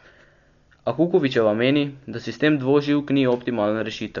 A Kukovičeva meni, da sistem dvoživk ni optimalna rešitev.